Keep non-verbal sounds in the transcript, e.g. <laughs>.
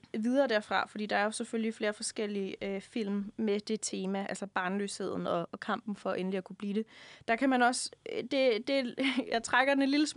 videre derfra, fordi der er jo selvfølgelig flere forskellige øh, film med det tema, altså barnløsheden og, og kampen for endelig at kunne blive det. Der kan man også, øh, det, det, <laughs> jeg trækker den en lille